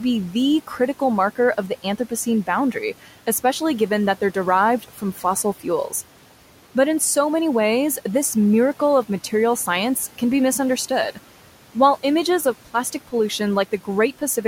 be the critical marker of the Anthropocene boundary, especially given that they're derived from fossil fuels. But in so many ways, this miracle of material science can be misunderstood. While images of plastic pollution like the Great Pacific